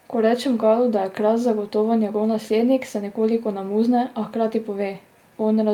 Ko rečem Galu, da je Kras zagotovo njegov naslednik, se nekoliko namuzne, a hkrati pove: "On